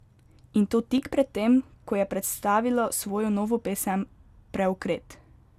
In to tik pred tem, ko je predstavila svojo novo pesem Preokret!